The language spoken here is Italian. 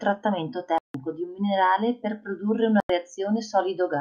trattamento termico di un minerale per produrre una reazione solido-gas.